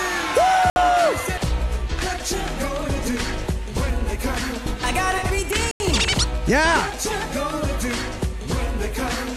Yeah